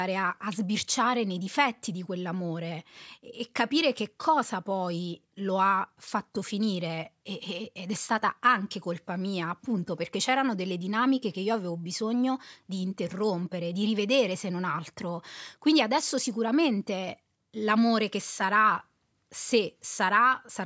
a, a sbirciare nei difetti di quell'amore e, e, capire che cosa poi lo ha fatto finire e, e, ed è stata anche colpa mia appunto perché c'erano delle dinamiche che io avevo bisogno di interrompere, di rivedere se non altro. Quindi adesso sicuramente l'amore che sarà, se sarà, sarà